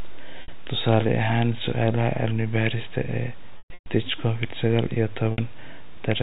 Tusaale ahaan su'aalaha cilmi-baarista ee EdTech Covid sagaal iyo tobbaan